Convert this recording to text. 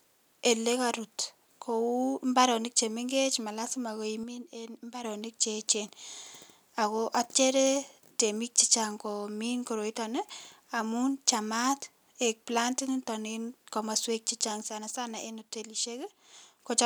olekorut kou imbaronik chemengech malasima imin en imbaronik cheechen ako ochere temik chechang komin koroiton ii amun chamaat egg plant initon ii en komoswek chechang sana sana ko en hotelishek ii kochome